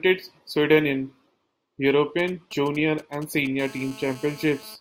Sweden in European Junior and Senior Team championships.